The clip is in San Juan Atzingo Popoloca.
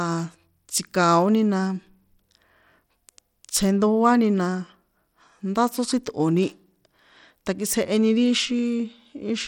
a̱ tsi̱ka̱oni na tsjendoáni na, ndá tsóchrítꞌo̱ni, takitsjeheni ri íxi íxin